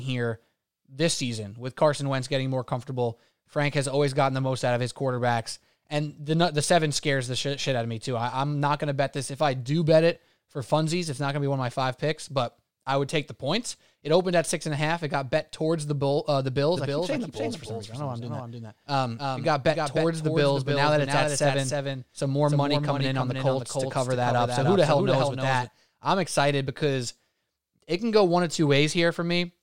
here this season with Carson Wentz getting more comfortable. Frank has always gotten the most out of his quarterbacks, and the the seven scares the shit, shit out of me too. I, I'm not going to bet this. If I do bet it for funsies, it's not going to be one of my five picks, but I would take the points. It opened at six and a half. It got bet towards the bull uh, the Bills. I keep saying the Bulls for some reason. I don't know why I'm doing that. Um, it got bet towards the Bills, but now that it's at seven, some more money coming in on the Colts to cover that up. So who the hell knows with that? I'm excited because it can go one of two ways here for me.